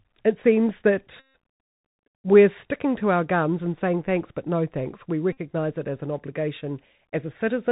it seems that we're sticking to our guns and saying thanks, but no thanks. We recognise it as an obligation as a citizen.